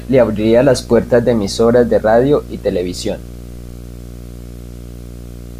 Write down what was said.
le abriría las puertas de emisoras de radio y televisión.